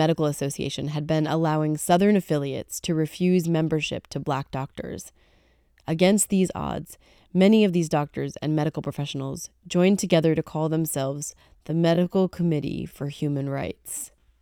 Medical Association had been allowing Southern affiliates to refuse membership to black doctors. Against these odds, many of these doctors and medical professionals joined together to call themselves the Medical Committee for Human Rights.